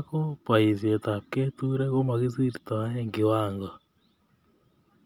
ko boisietab keturek komokisirtoe kiwango